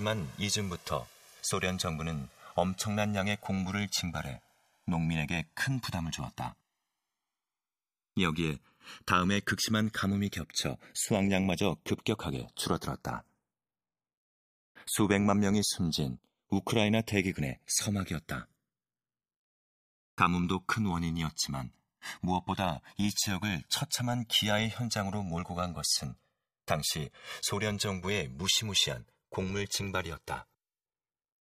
하지만 이즈부터 소련 정부는 엄청난 양의 곡물을 징발해 농민에게 큰 부담을 주었다. 여기에 다음에 극심한 가뭄이 겹쳐 수확량마저 급격하게 줄어들었다. 수백만 명이 숨진 우크라이나 대기근의 서막이었다. 가뭄도 큰 원인이었지만 무엇보다 이 지역을 처참한 기아의 현장으로 몰고 간 것은 당시 소련 정부의 무시무시한 곡물 징발이었다.